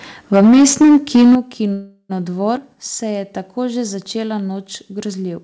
V Mestnem kinu Kinodvor se je tako že začela Noč grozljivk.